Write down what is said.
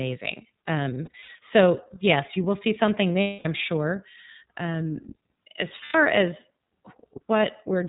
amazing. Um, so yes, you will see something there, I'm sure. Um, as far as what we're